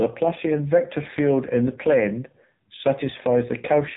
Laplacian vector field in the plane satisfies the